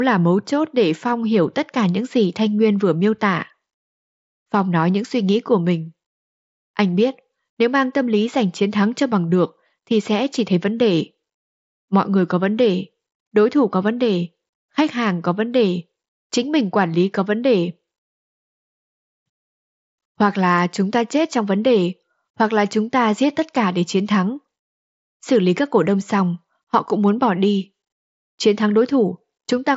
là mấu chốt để Phong hiểu tất cả những gì Thanh Nguyên vừa miêu tả. Phong nói những suy nghĩ của mình. Anh biết, nếu mang tâm lý giành chiến thắng cho bằng được thì sẽ chỉ thấy vấn đề. Mọi người có vấn đề, đối thủ có vấn đề, khách hàng có vấn đề, chính mình quản lý có vấn đề hoặc là chúng ta chết trong vấn đề, hoặc là chúng ta giết tất cả để chiến thắng. Xử lý các cổ đông xong, họ cũng muốn bỏ đi. Chiến thắng đối thủ, chúng ta